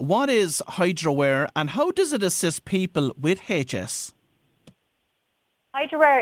what is HidraWear and how does it assist people with HS? HidraWear